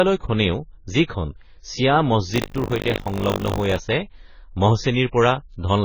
বিশ্ববিদ্যালয়খনেও, যিখন ছিয়া মছজিদটোৰ সৈতে সংলগ্ন হৈ আছে, মহছেনীৰ পৰা ধন